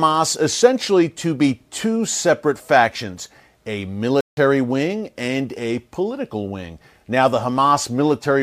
Hamas essentially to be two separate factions a military wing and a political wing. Now, the Hamas military